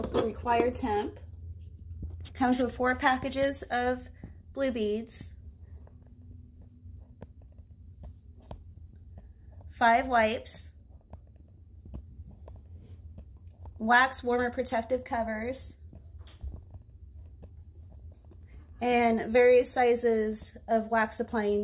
the required temp. Comes with four packages of blue beads, five wipes, wax warmer protective covers, and various sizes of wax applying